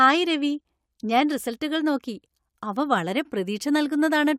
hi Ravi, ഞാൻ റിസൾട്ടുകൾ നോക്കി, അവ വളരെ പ്രതീക്ഷ നൽകുന്നതാണ്